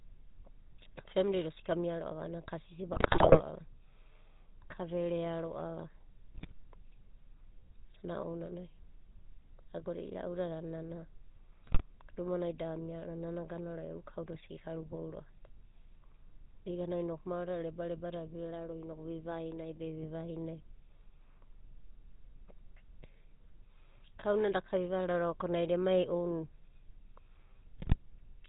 Femli da osidi kamia ro'ava a'ana ka sisiba kao ro'ava ka verea ro'ava, ana ounanai agoda ira'udada a'anana nana rumanai da amia ro'ava. Nana agana ro'ava e'u kauda osidi ikarubou ro'ava. Vigana inoku maorada rebareba dada vivararo inoku vi vainai. Kauna daka vivararoa ko naida emai oun,